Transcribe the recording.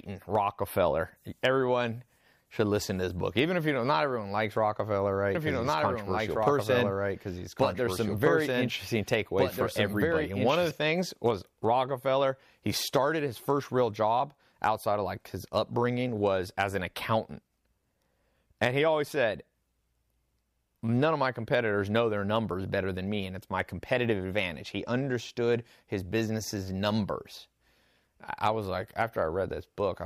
Rockefeller. Everyone should listen to this book. Even if you don't, not everyone likes Rockefeller, right? Because he's a controversial person but there's some very interesting takeaways for everybody. And one of the things was Rockefeller, he started his first real job outside of like his upbringing was as an accountant. And he always said, none of my competitors know their numbers better than me, and it's my competitive advantage. He understood his business's numbers. I was like, after I read this book, I